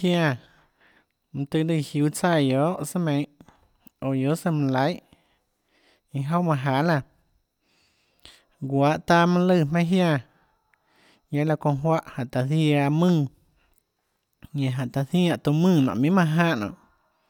jiánã mønâ tøâ lùã jiúâ tsaíã guiohà sùà meinhâ oå guiohà søã manã laihà iâ jouà manã jahà laã guahå taâ mønâ lùã jmaønâ jiánã guiaâ láhã çounã juáhã janhã taã ziaã mùnã ñanã jánhå taã zianè taã mùnã nonê minhà manã jánhã